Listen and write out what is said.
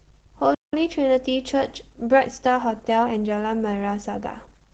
Holy Trinity Church Bright STAR Hotel and Jalan Merah Saga